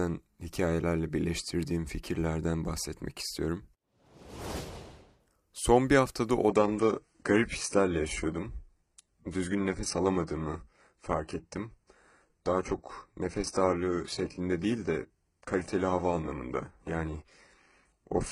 hikayelerle birleştirdiğim fikirlerden bahsetmek istiyorum. Son bir haftada odamda garip hislerle yaşıyordum. Düzgün nefes alamadığımı fark ettim. Daha çok nefes darlığı şeklinde değil de kaliteli hava anlamında. Yani o